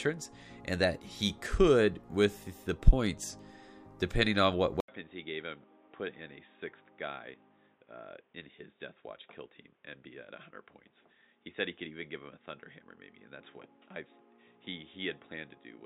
veterans and that he could, with the points, depending on what weapons he gave him, put in a sixth guy uh, in his Death Watch kill team and be at 100 points. He said he could even give him a Thunderhammer maybe, and that's what I've he he had planned to do